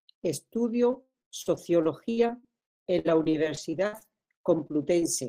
Estudio Sociología en la Universidad Complutense.